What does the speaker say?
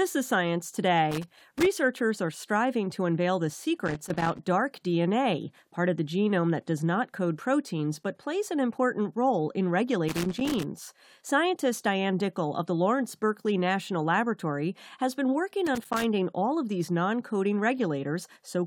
This is Science Today. Researchers are striving to unveil the secrets about dark DNA, part of the genome that does not code proteins but plays an important role in regulating genes. Scientist Diane Dickel of the Lawrence Berkeley National Laboratory has been working on finding all of these non coding regulators, so